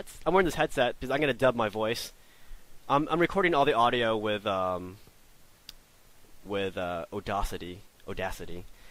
I'm wearing this headset because I'm gonna dub my voice I'm I'm recording all the audio with um with uh, Audacity. Audacity.